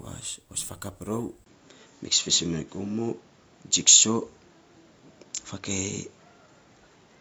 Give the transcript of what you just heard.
was, fakap rou, mix fiisen me omo ziso fakei